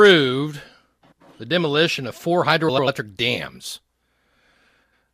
approved the demolition of four hydroelectric dams.